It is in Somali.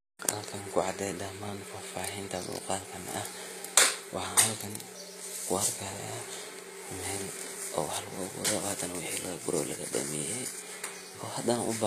Halkan ku cadee dhaamman faafahiinta muuqalkan Waxan halkan kuarkaayaa meel oo wax lagu abuuray oo hadana waxii lagaguray oo lagadhameyee oo hadana u